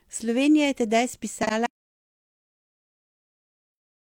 Slovenija je tedaj spisala